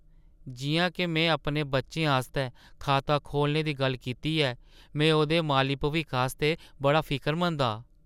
जिʼयां के में अपने बच्चे आस्तै खाता खोह्‌लने दी गल्ल कीती ऐ, में ओह्दे माली भविक्ख आस्तै बड़ा फिकरमंद हा।